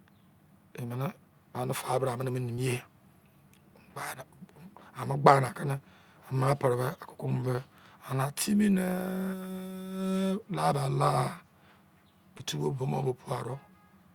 emene ane fa bra omene ne mi ye omo gba na ke ne opri ere ane timi nee la ba la ha itu mo bo pairu